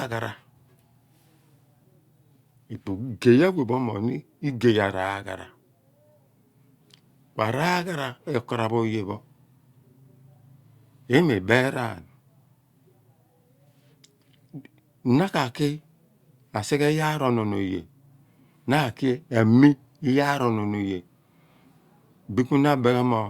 ara igey a wea pho omoagh igey araa gha ra kua raghara okaraph oye pho imi iberaan naka ki asighe iyaar onoon oye na ka ki a mi iyaar onoon oye bin ku na ra beem